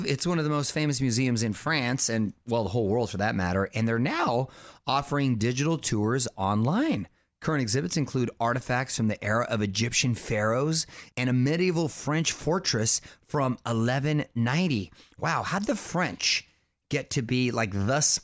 It's one of the most famous museums in France and, well, the whole world for that matter. And they're now offering digital tours online. Current exhibits include artifacts from the era of Egyptian pharaohs and a medieval French fortress from 1190. Wow, how'd the French get to be like the